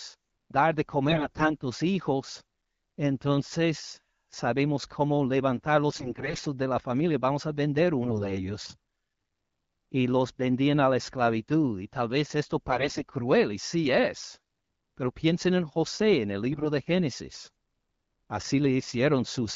dar de comer a tantos hijos. Entonces sabemos cómo levantar los ingresos de la familia. Vamos a vender uno de ellos. Y los vendían a la esclavitud. Y tal vez esto parece cruel, y sí es pero piensen en José en el libro de Génesis. Así le hicieron sus